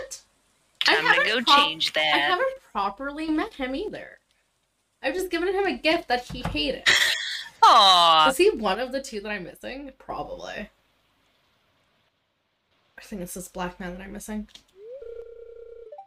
Time to go change that. I haven't properly met him either. I've just given him a gift that he hated. Aww. Is he one of the two that I'm missing? Probably. I think it's this black man that I'm missing.